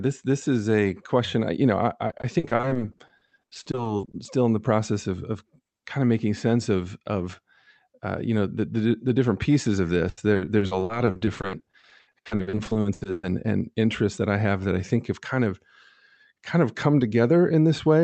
this this is a question I, you know i i think i'm still still in the process of of kind of making sense of of uh, you know the, the, the different pieces of this there there's a lot of different kind of influences and, and interests that I have that I think have kind of kind of come together in this way